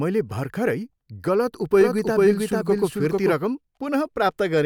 मैले भर्खरै गलत उपयोगिता बिल शुल्कको फिर्ती रकम पुनः प्राप्त